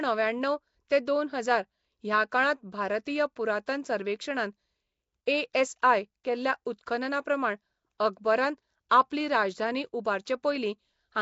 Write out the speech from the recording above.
णव्याण्णव ते दोन हजार ह्या काळांत भारतीय पुरातन सर्वेक्षणान ए एस आय केल्ल्या उत्खननाप्रमाण अकबरान आपली राजधानी उबारचे पयलीं